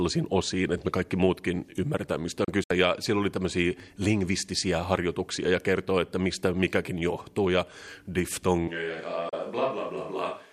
sellaisiin osiin, että me kaikki muutkin ymmärretään, mistä on kyse. Ja siellä oli tämmöisiä lingvistisiä harjoituksia ja kertoo, että mistä mikäkin johtuu ja diftongeja ja bla bla bla bla.